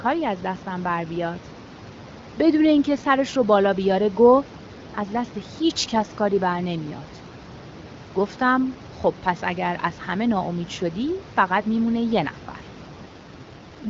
کاری از دستم بر بیاد. بدون اینکه سرش رو بالا بیاره گفت از دست هیچ کس کاری بر نمیاد. گفتم خب پس اگر از همه ناامید شدی فقط میمونه یه نفر.